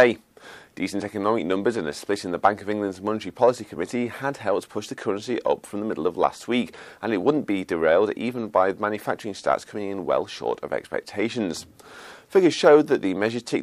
day. Decent economic numbers and a split in the Bank of England's Monetary Policy Committee had helped push the currency up from the middle of last week, and it wouldn't be derailed even by manufacturing stats coming in well short of expectations. Figures showed that the measure ticked